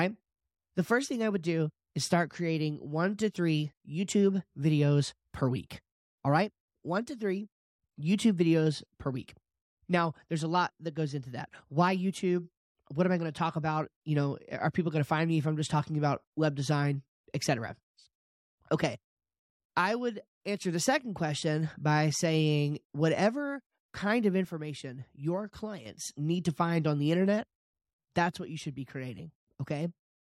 right. The first thing I would do is start creating one to three YouTube videos per week. All right, one to three YouTube videos per week. Now, there's a lot that goes into that. Why YouTube? What am I going to talk about? You know, are people going to find me if I'm just talking about web design, etc. Okay. I would answer the second question by saying whatever kind of information your clients need to find on the internet, that's what you should be creating, okay?